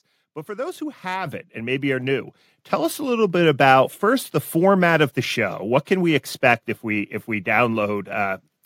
But for those who haven't and maybe are new, tell us a little bit about first the format of the show. What can we expect if we if we download uh,